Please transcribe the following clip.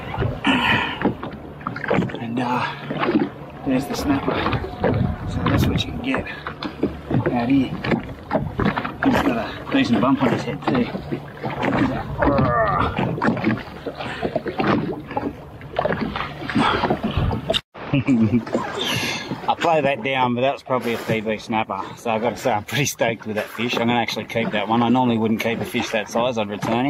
decent bump on his head too. I play that down, but that was probably a PB snapper. So I've got to say, I'm pretty stoked with that fish. I'm going to actually keep that one. I normally wouldn't keep a fish that size. I'd return